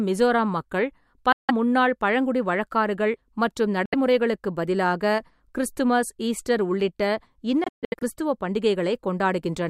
மிசோராம் மக்கள் பல முன்னாள் பழங்குடி வழக்காறுகள் மற்றும் நடைமுறைகளுக்குப் பதிலாக கிறிஸ்துமஸ், ஈஸ்டர் உள்ளிட்ட இன்னபிற கிறிஸ்துவ பண்டிகைகளைக் கொண்டாடுகின்றனர்.